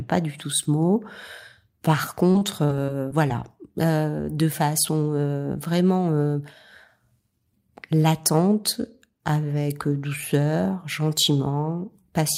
pas du tout ce mot. Par contre, euh, voilà, euh, de façon vraiment latente, avec douceur, gentiment,